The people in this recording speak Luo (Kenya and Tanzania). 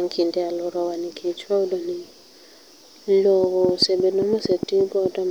kinde e aluora nikech wayudo ni loo osebedo moseti godo